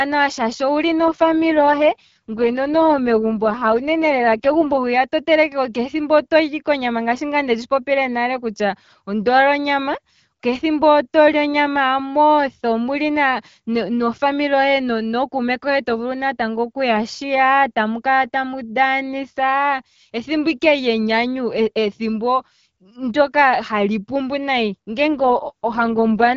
ewanawa shaashi owuli nofamily hohe, ngweye no noho megumbohawu nene lela kegumbo hwiya to teleke keshe ethimbo otoli ike onyama ngaashi ngaa ndali ndetshi popile nale kutya ondoole onyama, keethimbo otoli onyama amootha wuli nofamily hohe nookuume kohe to vulu naatango okuya shiya, tamu kala tamu ndaanisa, ethimbo ike lyenyanyu, ethimbo ndoka hali pumbu nayi, ngeenge ohango ombwaanawa